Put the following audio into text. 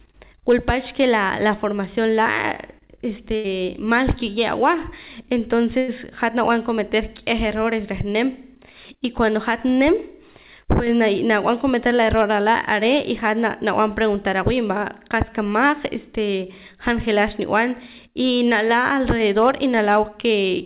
wulpach ke la la formación laa' este mal kiye' awah entonces hat nab'an cometer k'eh errores reh nim y cuando hat nim pues naye' nab'an cometer la errores laa' are' y hat nab'an preguntar awiib' va qa'sa kamaj este han je'laa xnib'an y nala' alrededor y nala' kee